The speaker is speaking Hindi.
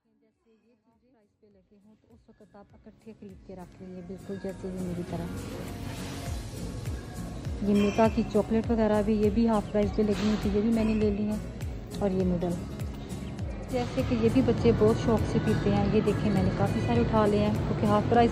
देखें जैसे ये चीज़ें प्राइस पे लगे हों तो उस वक्त आप इकट्ठे खरीद के रख लेंगे बिल्कुल जैसे ये मेरी तरह ये मीठा की चॉकलेट वगैरह भी ये भी हाफ प्राइस पे लगी हुई थी ये भी मैंने ले ली है और ये नूडल जैसे कि ये भी बच्चे बहुत शौक से पीते हैं ये देखें मैंने काफ़ी सारे उठा लिए हैं क्योंकि हाफ प्राइस